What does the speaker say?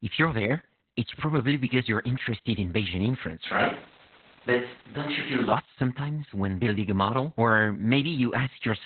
If you're there, it's probably because you're interested in Bayesian inference, right? But don't you feel lost sometimes when building a model? Or maybe you ask